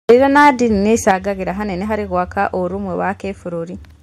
Ũndũire na ndini nĩ icangagĩra hanene harĩ gwaka ũrũmwe wa gĩbũrũri.